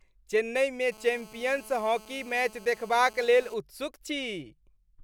चेन्नईमे champions hockey match देखबाक लेल उत्सुक छी।